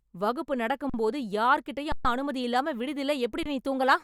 வகுப்பு நடக்கும் போது யார்கிட்டயும் அனுமதி இல்லாம விடுதில எப்படி நீ தூங்கலாம்?